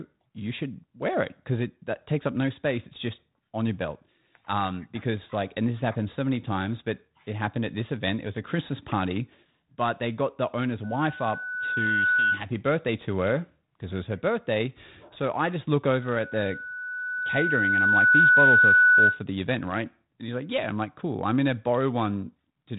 you should wear it because it that takes up no space. It's just on your belt. Um, because like, and this has happened so many times, but it happened at this event. It was a Christmas party, but they got the owner's wife up to sing happy birthday to her because it was her birthday. So I just look over at the catering and I'm like, these bottles are all for the event, right? And he's like, yeah. I'm like, cool. I'm going to borrow one to